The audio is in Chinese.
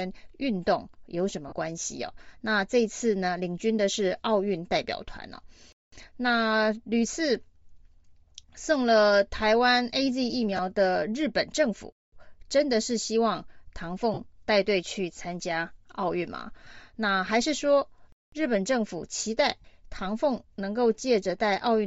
运动有什么关系哦？那这次呢，领军的是奥运代表团哦，那屡次送了台湾 AZ 疫苗的日本政府，真的是希望唐凤带队去参加奥运吗？那还是说日本政府期待？唐凤能够借着带奥运